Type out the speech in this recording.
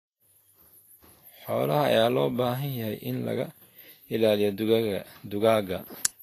Xoolaha ayaa loo baahan yahay in laga ilaaliyo dugaagga.